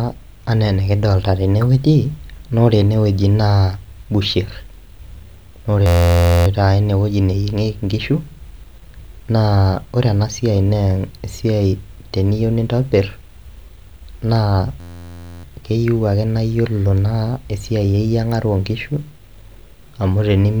enaa enikidolta tenewueji naa ore enewueji naa busherr nore taa enewueji neyieng'ieki inkishu naa ore ena siai naa esiai teniyieu nintobirr naa keyieu naa iyiolo naa esiai eyiang'are onkishu amu